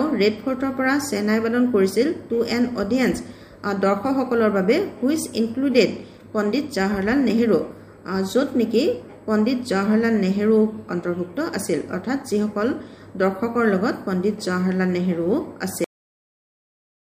red ফৰ্টৰ পৰা চেহনাই বাদন কৰিছিল টু এন অডিয়েঞ্চ দৰ্শকসকলৰ বাবে হুইজ ইনক্লুডেড পণ্ডিত জৱাহৰলাল নেহৰু য'ত নেকি পণ্ডিত জৱাহৰলাল নেহেৰু অন্তৰ্ভুক্ত আছিল অৰ্থাৎ যিসকল দৰ্শকৰ লগত পণ্ডিত জৱাহৰলাল নেহেৰু আছিল